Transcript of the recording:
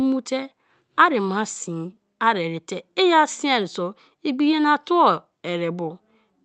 mu te arima sin ari erite i a siari so igbiki nyana tuo erebo